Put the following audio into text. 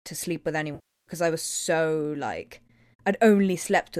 to sleep with anyone because I was so like I'd only slept